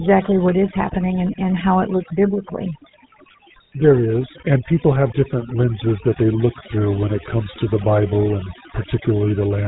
exactly what is happening and, and how it looks biblically? There is, and people have different lenses that they look through when it comes to the Bible and particularly the land